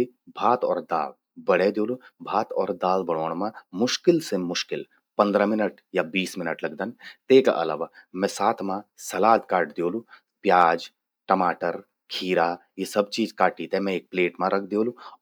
भात और दाल बणे द्योलु। भात अर दाल बणौण मां मुश्किल से मुश्किल पंद्रह मिनट या बीस मिनट लगदन। तेका अलावा मैं साथ मां सलाद काट द्योलु। प्याज टमाटर खीरा यि सब चीज काटी ते मैं एक प्लेट मां रखि द्योलु।